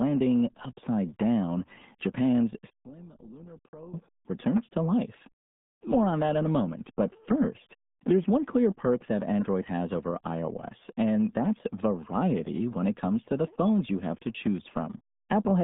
landing upside down, Japan's slim lunar probe returns to life. More on that in a moment, but first, there's one clear perk that Android has over iOS, and that's variety when it comes to the phones you have to choose from. Apple